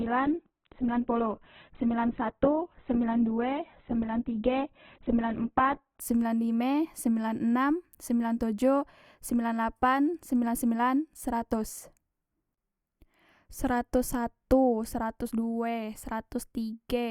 sembilan sembilan polo sembilan satu sembilan due sembilan tige sembilan empat sembilan lime sembilan enam sembilan tojo sembilan lapan sembilan sembilan seratos seratos satu seratos due seratos tige